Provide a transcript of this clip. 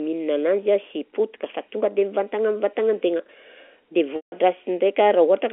vitamine ananzy a sy potika fa tonga dia mivantagna amin'ny vantagnan-tegna, dia voka-drasiny ndraika raha ohatra